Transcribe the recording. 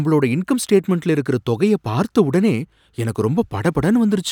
நம்பளோட இன்கம் ஸ்டேட்மெண்ட்ல இருக்குற தொகையை பார்த்த உடனே எனக்கு ரொம்ப படபடன்னு வந்துருச்சு.